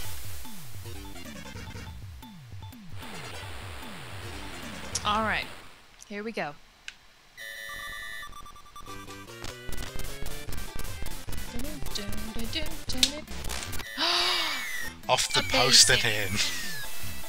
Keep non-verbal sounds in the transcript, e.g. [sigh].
Alright, here we go. [gasps] Off the post and in. [laughs]